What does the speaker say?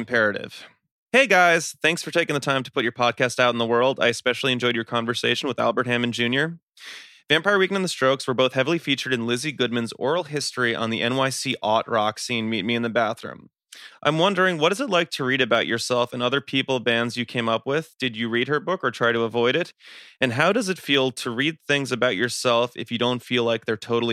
imperative. Hey guys, thanks for taking the time to put your podcast out in the world. I especially enjoyed your conversation with Albert Hammond Jr. Vampire Weekend and The Strokes were both heavily featured in Lizzie Goodman's oral history on the NYC alt rock scene, Meet Me in the Bathroom. I'm wondering, what is it like to read about yourself and other people, bands you came up with? Did you read her book or try to avoid it? And how does it feel to read things about yourself if you don't feel like they're totally